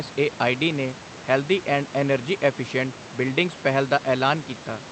S A I D ਨੇ healthy and energy efficient buildings ਪਹਿਲ ਦਾ ਐਲਾਨ ਕੀਤਾ